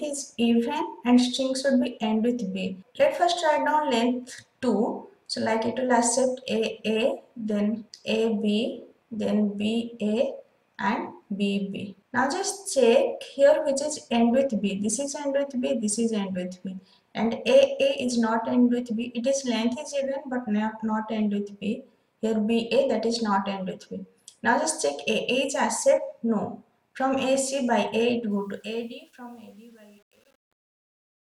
is even and string should be end with B. Let first write down length 2. So like it will accept AA, then AB, then BA and BB. Now just check here which is end with B. This is end with B, this is end with B. And AA is not end with B. It is length is even but not, not end with B. Here BA that is not end with B. Now just check a is accept? No. From AC by A, it go to AD. From AD by A, it go to AC. So it